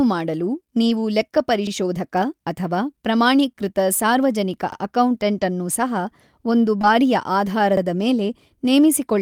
ಮಾಡಲು ನೀವು ಲೆಕ್ಕಪರಿಶೋಧಕ ಅಥವಾ ಪ್ರಮಾಣೀಕೃತ ಸಾರ್ವಜನಿಕ ಅಕೌಂಟೆಂಟ್ ಅನ್ನು ಸಹ ಒಂದು-ಬಾರಿಯ ಆಧಾರದ ಮೇಲೆ ನೇಮಿಸಿಕೊಳ್ಳಬಹುದು.